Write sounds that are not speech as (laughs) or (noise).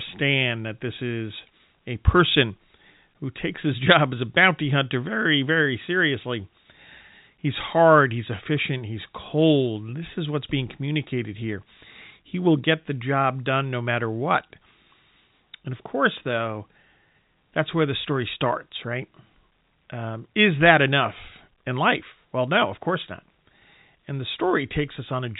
understand that this is a person who takes his (laughs) job as a bounty hunter very, very seriously. He's hard, he's efficient, he's cold. This is what's being communicated here. He will get the job done no matter what. And of course, though, that's where the story starts, right? Um, is that enough in life? Well, no, of course not. And the story takes us on a